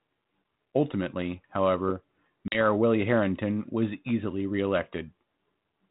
Ultimately, however, Mayor Willie Herenton was easily reelected.